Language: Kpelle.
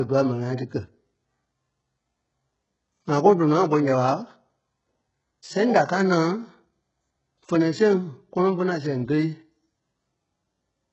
dífa m̀ɛni ŋai tí kɛ́. ŋa kɔŋ dɔnɔ ŋá gɔ́lɔŋ ǹya ɓa, sɛŋ da káa naa fɛnɛ-sɛŋ kɔ́nɔ fé nɔ́ a sɛŋ kélee.